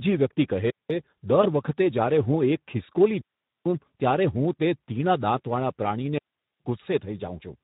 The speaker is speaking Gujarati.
બીજી વ્યક્તિ કહે દર વખતે જ્યારે હું એક ખિસકોલી છું, ત્યારે હું તે તીણા દાંતવાળા પ્રાણીને ગુસ્સે થઈ જાઉં છું.